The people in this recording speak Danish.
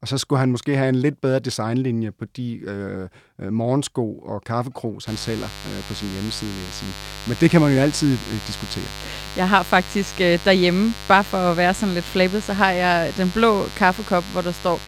og så skulle han måske have en lidt bedre designlinje på de øh, øh, morgensko og kaffekros, han sælger øh, på sin hjemmeside, vil jeg sige. Men det kan man jo altid øh, diskutere. Jeg har faktisk øh, derhjemme, bare for at være sådan lidt flabet, så har jeg den blå kaffekop, hvor der står,